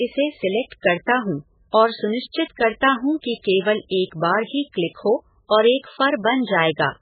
इसे सेलेक्ट करता हूँ और सुनिश्चित करता हूँ कि केवल एक बार ही क्लिक हो और एक फ़र बन जाएगा।